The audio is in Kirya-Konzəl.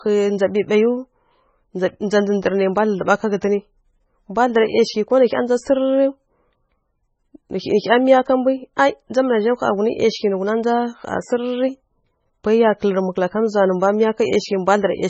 ndza ɓǝɓayiw, ndz ndza ndǝrǝ nai mbwa dlǝdlǝɓa ká ghǝtǝni. Mbwa dlǝra ˈyashighǝ ko nǝ hya ndza sǝrǝrǝw nǝ hya miya ká mbwi, ai ndza mǝnazha ƙha nǝ nuwa ghuni ˈyashighǝ nǝ hya ndza sǝrǝri. Pwai ya kǝli rǝ mukǝla kamza nǝ mbwa miya ka ˈyashighǝ mbwa dlǝra